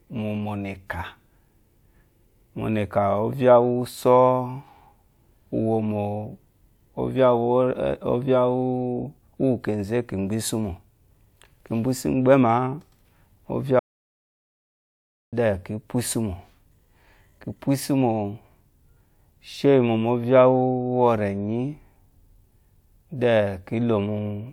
neka ku ye ngɔ ovya wu uso owu mo ovya owu koze ki gbe isuma kibu isu igbema ovya ki pu isu moki pusumo ovya uwurenyi ki lomu